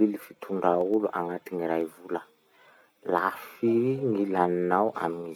fitondrà olo agnaty gny ray vola? La firy gny laninao amy gny